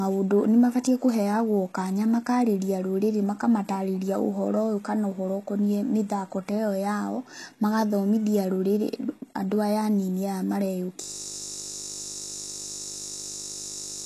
mabatiĩ kũheoagwo kanya makarĩria rũrĩrĩ makamatarĩrĩria ũhoro ũyũ kana ũhoro ũkoniĩ mĩthako ta ĩyo yao, magathomithia rũrĩrĩ, andũ aya anini aya mareyũkiriria gũkĩũrĩra.